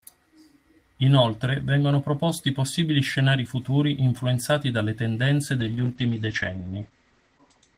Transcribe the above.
Inoltre vengono proposti possibili scenari futuri influenzati dalle tendenze degli ultimi decenni.